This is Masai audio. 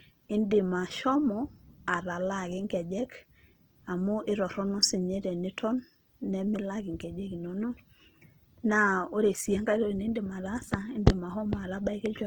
idim ashomo atalaa ake nkejek. amu itorono si ninye teniton, nimilak inkejek inonok. naa ore si enkae toki nidim ataasa, idim ashomo atabaiki